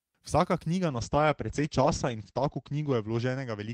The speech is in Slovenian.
Vsaka knjiga nastaja precej časa in v tako knjigo je vloženega veliko